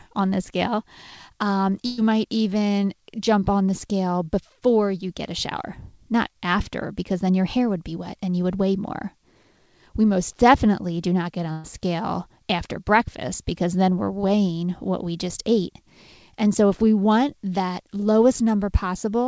on the scale. Um, you might even jump on the scale before you get a shower, not after, because then your hair would be wet and you would weigh more. We most definitely do not get on the scale after breakfast because then we're weighing what we just ate. And so, if we want that lowest number possible,